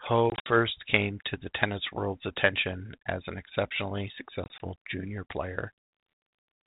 Ho first came to the tennis world's attention as an exceptionally successful junior player.